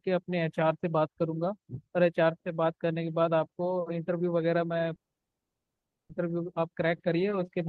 अपने एचआर से बात करूंगा और एचआर से बात करने के बाद आपको इंटरव्यू वगैरह मैं इंटरव्यू आप क्रैक करिए उसके